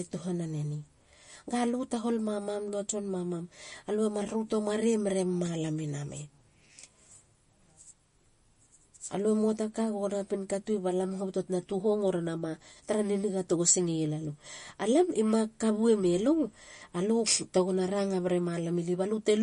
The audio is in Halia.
tuhana neni. Galu tahol mamam no tson mamam. alu e mar ruto marei mere malami mei? Alui mua taka go napin kati. balam hoboto tu hongo renama tara ni niga tego singeiela lu. Alam i mak kabuei lu. alu tego na ranga berema lamili balute